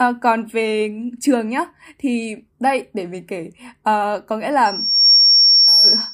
À, còn về trường nhá thì đây để mình kể à, có nghĩa là uh,